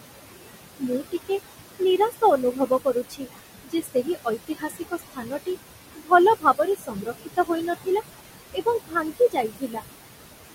ମୁଁ ଟିକେ ନିରାଶ ଅନୁଭବ କରୁଛି ଯେ ସେହି ଐତିହାସିକ ସ୍ଥାନଟି ଭଲ ଭାବରେ ସଂରକ୍ଷିତ ହୋଇ ନଥିଲା ଏବଂ ଭାଙ୍ଗିଯାଇଥିଲା